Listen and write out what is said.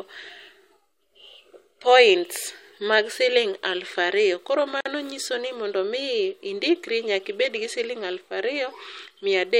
point mag siling alufa riyo . Koro mano nysio ni mondo mi indikri nyaki bed gi silingi alufu ariyo mia adek